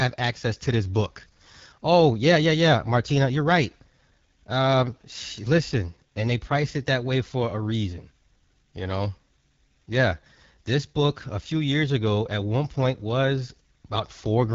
have access to this book. Oh yeah, yeah, yeah, Martina, you're right. Um, listen, and they price it that way for a reason. You know, yeah, this book a few years ago at one point was about four